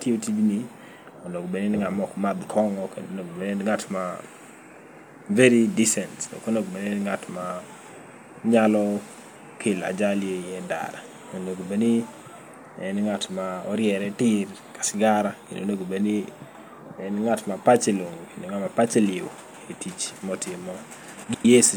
tiyo tijni onego bedni ng'ama ok madho kong'o kata onegobedni en ng'at ma very descent. Okonego bedni en ng'at ma nyalo kelo ajali e ndara. Onegobedni en ng'at ma oriere tir ka sigara, kendo onegobedni en ng'at ma pache long'o kendo ng'ama pache liw e tich motimo gi e seche